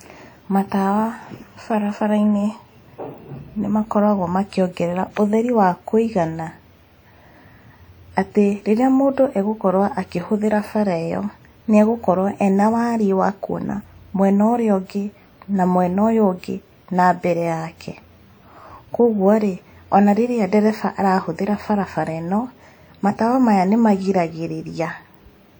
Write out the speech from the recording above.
Matawa barabara-inĩ nĩ makoragwo makĩongerera ũtheri wa kuigana, atĩ rĩrĩa mũndũ egũkorwo akĩhũthĩra bara ĩyo nĩagũkorwo ena warie wa kuona mwena ũrĩa ũngĩ, na mwena ũyũ ũngĩ na mbere yake. Koguo rĩ ona rĩrĩa ndereba arahũthĩra barabara ĩno, matawa maya nĩmagiragĩrĩria